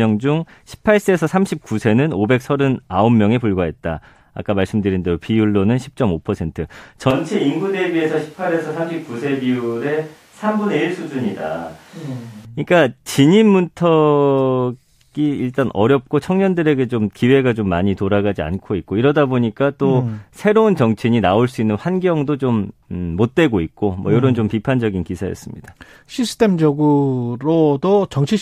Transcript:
중 18세에서 39세는 539명에 불과했다. 아까 말씀드린 대로 비율로는 10.5%. 전체 인구 대비해서 18에서 39세 비율의 3분의 1 수준이다. 음. 그러니까 진입 문턱 찾기 일단 어렵고 청년들에게 좀 기회가 좀 많이 돌아가지 않고 있고 이러다 보니까 또 음. 새로운 정치인이 나올 수 있는 환경도 좀못 음, 되고 있고 뭐 이런 음. 좀 비판적인 기사였습니다. 시스템적으로도 정치